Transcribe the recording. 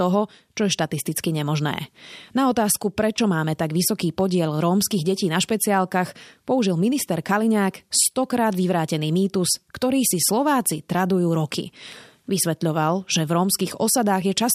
toho, čo je štatisticky nemožné. Na otázku, prečo máme tak vysoký podiel rómskych detí na špeciálkach, použil minister Kaliňák stokrát vyvrátený mýtus, ktorý si Slováci tradujú roky. Vysvetľoval, že v rómskych osadách je často